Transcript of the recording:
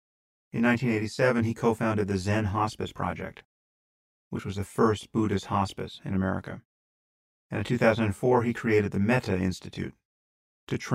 In 1987, he co founded the Zen Hospice Project, which was the first Buddhist hospice in America and in 2004 he created the Metta Institute to